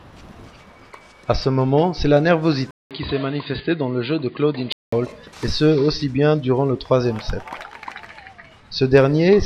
À ce moment, c'est la nervosité qui s'est manifestée dans le jeu de Claudine Schaul, et ce aussi bien durant le troisième set. Ce dernier